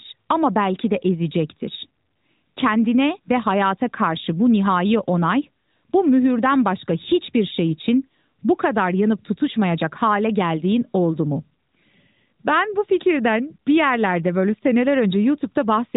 ama belki de ezecektir. Kendine ve hayata karşı bu nihai onay, bu mühürden başka hiçbir şey için bu kadar yanıp tutuşmayacak hale geldiğin oldu mu? Ben bu fikirden bir yerlerde böyle seneler önce YouTube'da